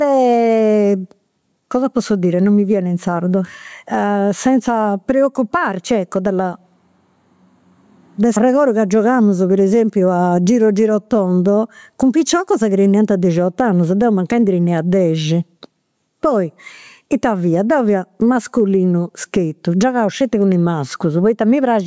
de, cosa posso dire, non mi viene in sardo, senza preocuparci ecco della. Deu m'arregodu ca giogamus, per esempio, a giro giro tondo cun piciocas chi teniant dixiot'annus, deu mancai ndi tenia dexi. Poi, ita fia, deu fia masculinu schetu, giogaus sceti cun is mascus, poita mi praxiat